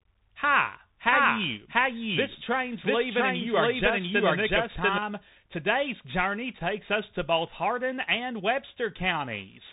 Hi, how you? This train's leaving and you are just in the nick of time. Today's journey takes us to both Hardin and Webster counties.